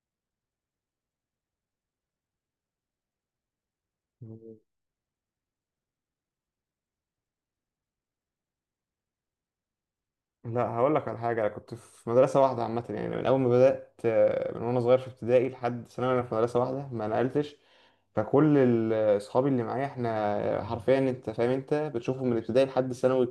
ايه لا هقول لك على حاجة أنا كنت في مدرسة واحدة عامة يعني من أول ما بدأت آه، من وأنا صغير في ابتدائي لحد ثانوي أنا في مدرسة واحدة ما نقلتش فكل ال- أصحابي اللي معايا إحنا حرفيا أنت فاهم أنت بتشوفهم من ابتدائي لحد ثانوي